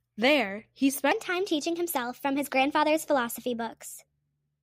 There he spent time teaching himself from his grandfather's philosophy books.